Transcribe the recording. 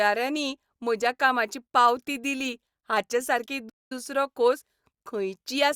फुडाऱ्यांनीय म्हज्या कामाची पावती दिली हाचेसारकी दुसरो खोस खंयची